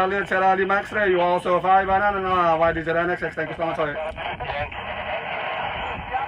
it's Sierra Ali Max Ray. You also 5 banana, why uh, did you run Thank you so much for it.